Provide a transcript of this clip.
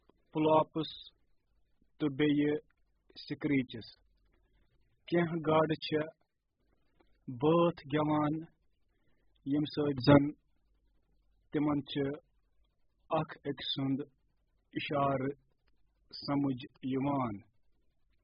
کہ ذریعہٕ آسان۔